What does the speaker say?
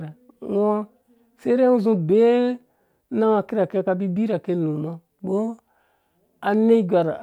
ngɔ sedei ngɔ zi bee nanga kirhake kawu bibirhake nu mɔ. anergwar